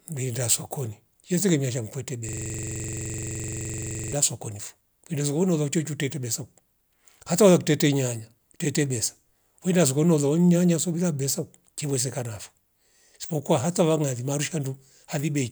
mrinda sokoni yesele mia shamkwete besa sokonivo mwire zokwa katuchi tuchuwe tute besa ho hasa waktete nyanya tete besa welia zokoni wauza won nyanya sukulia besa kuche wezekana vo isipo kuwa hata wangari marushandu halivibe